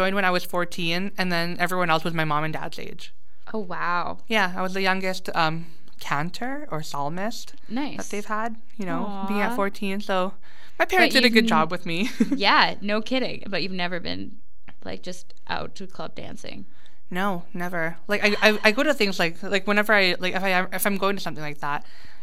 joined when i was 14 and then everyone else was my mom and dad's age oh wow yeah i was the youngest um cantor or psalmist nice. that they've had you know Aww. being at 14 so my parents but did a good job with me yeah no kidding but you've never been like just out to club dancing no, never. Like I, I, I go to things like like whenever I like if I if I'm going to something like that,